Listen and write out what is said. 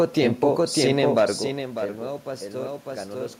En poco tiempo, sin embargo, el nuevo pastor